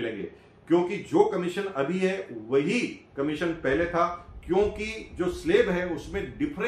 मिलेंगे क्योंकि जो कमीशन अभी है वही कमीशन पहले था क्योंकि जो स्लेब है उसमें डिफरेंस